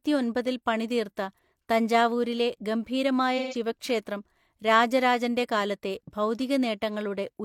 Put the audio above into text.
ഒന്‍പതിൽ പണിതീർത്ത തഞ്ചാവൂരിലെ ഗംഭീരമായ ശിവക്ഷേത്രം രാജരാജന്‍റെ കാലത്തെ ഭൗതികനേട്ടങ്ങളുടെ